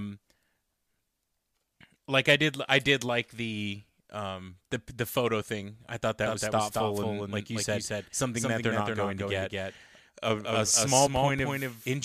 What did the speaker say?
like I did, I did like the um the the photo thing. I thought that was thoughtful and, like you said, something that they're not going to get. A, a small point of